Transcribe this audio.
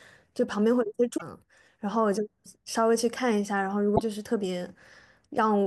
就旁边会有一些注嘛，然后我就稍微去看一下，然后如果就是特别让